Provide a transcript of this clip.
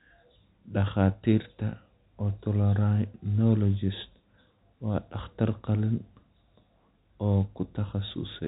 Dhakhaatiirta otolaryngologist waa dhakhtar qalliin oo ku takhasusay